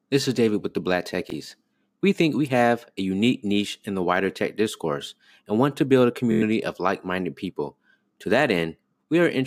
this is David with the Black Techies. We think we have a unique niche in the wider tech discourse and want to build a community of like minded people. To that end, we are